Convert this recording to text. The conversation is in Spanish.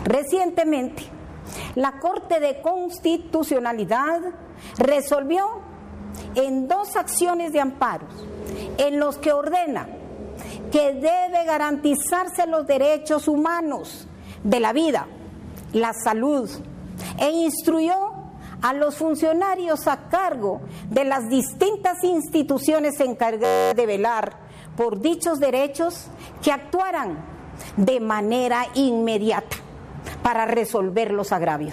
Recientemente, la Corte de Constitucionalidad resolvió en dos acciones de amparos en los que ordena que debe garantizarse los derechos humanos de la vida, la salud, e instruyó a los funcionarios a cargo de las distintas instituciones encargadas de velar por dichos derechos que actuaran de manera inmediata para resolver los agravios.